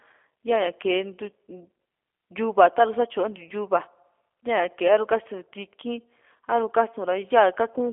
ya´ña kee yuva taru satyo ntiu yuva yaa aru kasu tiki´n a´ru kasu ra yaa kakun